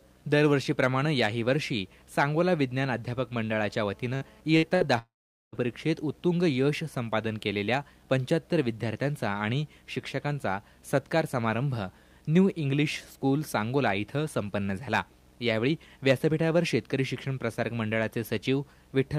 दरवर्षीप्रमाणे याही वर्षी सांगोला विज्ञान अध्यापक मंडळाच्या वतीनं इयत्ता दहावी परीक्षेत उत्तुंग यश संपादन केलेल्या पंच्याहत्तर विद्यार्थ्यांचा आणि शिक्षकांचा सत्कार समारंभ न्यू इंग्लिश स्कूल सांगोला इथं संपन्न झाला यावेळी व्यासपीठावर शेतकरी शिक्षण प्रसारक मंडळाचे सचिव विठ्ठलराव